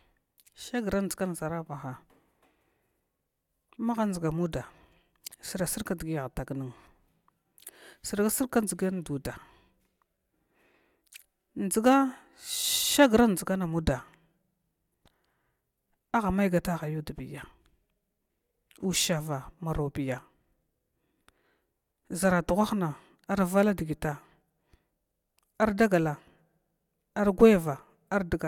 shagr dʒgan ʒara baha maha dʒgamuda srsrg kdgi aha tagn srasrg kdʒgan duda dʒga shagra dʒgan mud aha may gata hayudbiya, ushava marobiya ʒaradughahana arvala dgita ar dagala argwayava